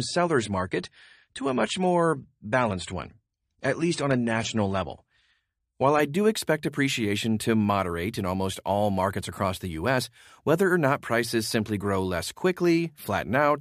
seller's market to a much more balanced one, at least on a national level. While I do expect appreciation to moderate in almost all markets across the U.S., whether or not prices simply grow less quickly, flatten out,